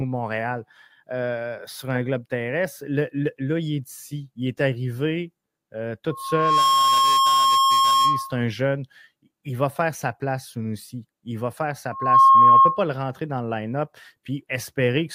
Montréal euh, sur un globe terrestre. là, il est ici. Il est arrivé euh, tout seul hein, à l'aéroport avec ses valises. C'est un jeune. Il va faire sa place, aussi. Il va faire sa place, mais on ne peut pas le rentrer dans le line-up puis espérer que